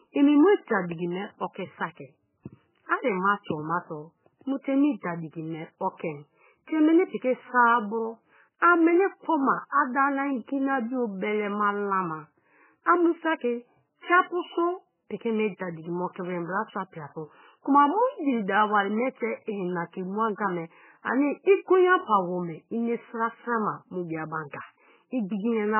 i mu me du diki me oki saki ari ma tuoma so mu te mie daa diki me okim te meni piki saa bro an meni kpoma a da na ngina biobelema lama; a mu saki ja-apu so piki me daa diki me oki were i brasua pri-apie kuma me diri dawo wari me te ien na ke mua gan me ani igon-apu awome ini sra sra ma mu bla be anga, igbiki nyana